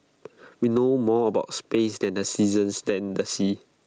we know more about space than the seasons and the seas